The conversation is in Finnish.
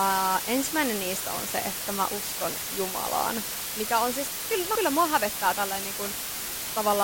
ensimmäinen niistä on se, että mä uskon Jumalaan. Mikä on siis, kyllä, no kyllä mua hävettää tällainen niin kuin, tavallaan